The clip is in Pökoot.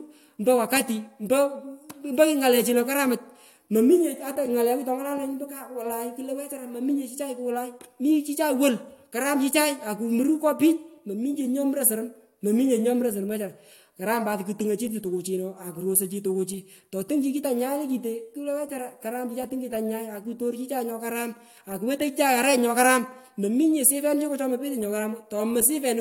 mpo wakati mpo ny ngalechi chukaaramach mominye ata ngaluku tonyalananyi ombo kaw kelo wechara mominye. chichay wolai mi chichai wolu karam chichai akumpuru ngo pich mominye chi nyomuroi sorom mominye chii nyomuroi sorom wechara. Karam pat kungui chi tukuchi akurosoi chi tukuchi totungchi kitanyi nyale kite kulo wechara karam chichay tung kitanyi nyay akutor chichay nyokaram akuwe toi chichai arenyi nyokaram mominye sifeniku chomopetonye nyokaram tomosifeniku